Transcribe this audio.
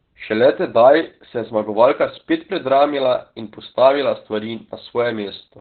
Šele tedaj se je zmagovalka spet predramila in postavila stvari na svoje mesto.